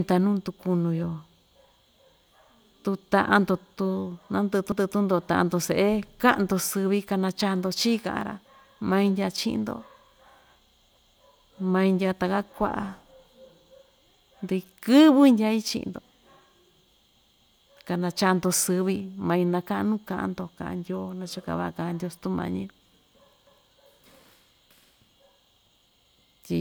nuu ndukunu‑yo tu taꞌa‑ndo tu na ndɨꞌɨ tundoꞌo taꞌa‑ndo seꞌe, kaꞌan‑do sɨvɨ kanachaa‑do chii kaꞌa‑ra main ndyaa chiꞌin‑do main ndyaa taka kuaꞌa ndɨkɨvɨ ndyai chiꞌin‑do kanachaa‑do sɨvɨ, main nakaꞌan nuu kaꞌan‑do kaꞌan ndyoo nacho‑ka vaꞌa kaꞌan ndyoo stumañi‑yo, tyi